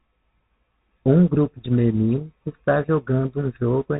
Um grupo de meninos está jogando um jogo em